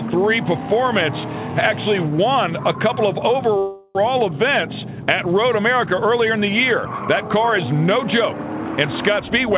3 performance actually won a couple of overall events at Road America earlier in the year. That car is no joke. And Scott Spiewak,